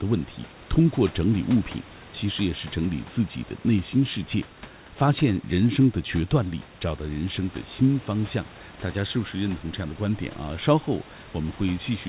的问题。通过整理物品，其实也是整理自己的内心世界。发现人生的决断力，找到人生的新方向。大家是不是认同这样的观点啊？稍后我们会继续